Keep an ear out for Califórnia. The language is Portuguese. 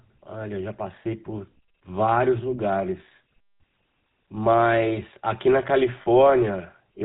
olha, eu já passei por vários lugares. Mas aqui na Califórnia, eu